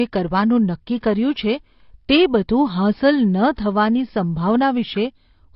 કરવાનું નક્કી કર્યું છે તે બધું હાંસલ ન થવાની સંભાવના વિશે